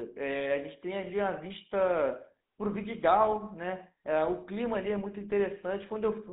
É, a gente tem ali uma vista pro Vidigal, né? É, o clima ali é muito interessante. Quando eu